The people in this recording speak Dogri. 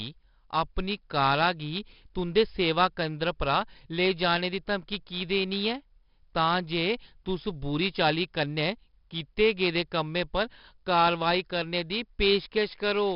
गी अपनी कारा गी तुंʼदे सेवा केंदर परा लेई जाने दी धमकी की देनी ऐ तां जे तुस बुरी चाल्ली कन्नै कीते गेदे कम्मै पर कारवाई करने दी पेशकश करो?